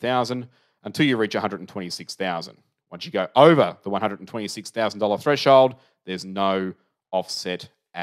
90,000 until you reach 126,000. Once you go over the $126,000 threshold, there's no offset